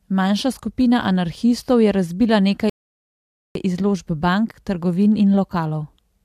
Manjša skupina anarhistov je razbila nekaj izložb bank, trgovin in lokalov.